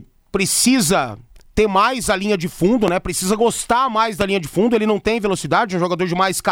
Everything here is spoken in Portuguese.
precisa ter mais a linha de fundo, né? Precisa gostar mais da linha de fundo. Ele não tem velocidade, é um jogador de mais